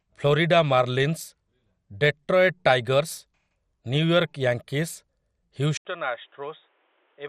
Florida Marlins, Detroit Tigers, New York Yankees, Houston Astros